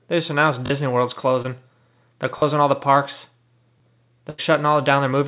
they just announced Disney World's closing. They're closing all the parks. They're shutting all down their movie